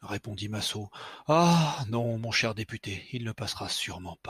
répondit Massot, ah ! non, mon cher député, il ne passera sûrement